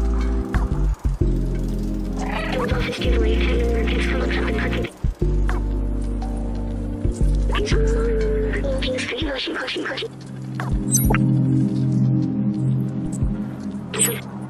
Build office giveaway, and please go, and click. Please, please, please, rushing, rushing, rushing. Please,